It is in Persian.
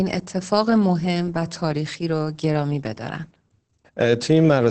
این اتفاق مهم و تاریخی رو گرامی بدارن توی این